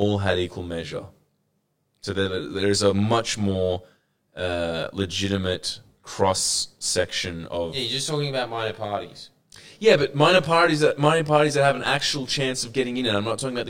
all had equal measure? So there, there is a much more uh, legitimate cross section of. Yeah, you're just talking about minor parties. Yeah, but minor parties that minor parties that have an actual chance of getting in, and I'm not talking about the